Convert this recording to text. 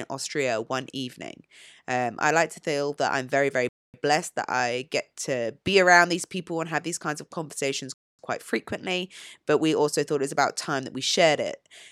in Austria one evening. Um, I like to feel that I'm very, very blessed that I get to be around these people and have these kinds of conversations quite frequently. But we also thought it was about time that we shared it.